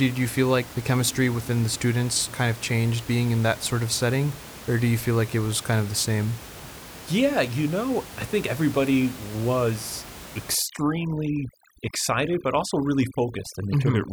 did you feel like the chemistry within the students kind of changed being in that sort of setting or do you feel like it was kind of the same? Yeah, you know, I think everybody was extremely excited, but also really focused, and they mm-hmm. took it